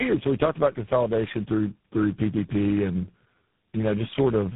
weird. So we talked about consolidation through through PPP and you know just sort of